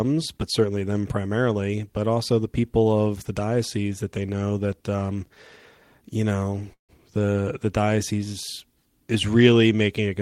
but certainly them primarily, but also the people of the diocese that they know that, um, you know, the the diocese is really making a